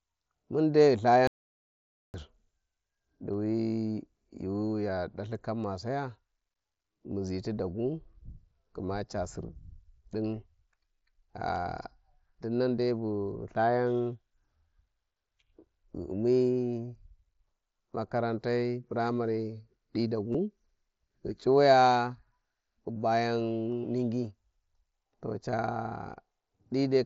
﻿Mundai ghi sir wi yükuwi wi ya daithi kammasaya muzi ti dagu gma ca sir din-ah- dinnan dai bu ghi Ithayan ghi u`mi makarantai pramare di Dagu ghi C'uwu-ya ghi bayan Ningi, to ca di dai